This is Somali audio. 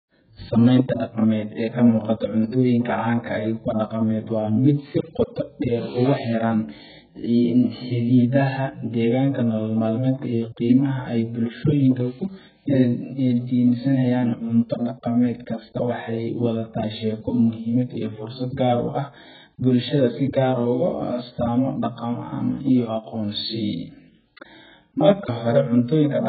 Samaynta dhaqameed ee ka muuqata cuntooyinka caanka ah ama kuwa dhaqameed waa mid si qoto dheer ugu xiran hiddaha, deegaanka, nolol-maalmeedka, iyo qiimaha ay bulshooyinku ku dhisanyihiin. Cunto dhaqameed kastaa waxay wadataa sheeko, muhiimad iyo farsamo gaar ah oo bulshadaas si gaar ah ugu ah astaamo dhaqan iyo aqoonsi. Marka hore, cunto